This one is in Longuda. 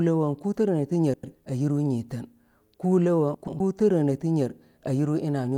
kulaw kutere nsti nyer a yirwu nyiteen kulawo kutere nsti nyrt s yirwu na nyo